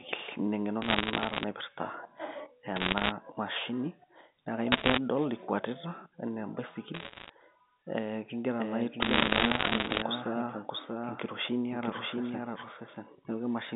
Ina eng`eno nanu naata naipirta ena mashini naa kai peddel ikwatita enaa baisikil igira naa aitumia aipunguza enkiroshi niata to sesen niaku emashini